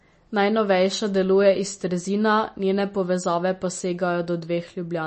Najnovejša deluje iz Trzina, njene povezave pa segajo do dveh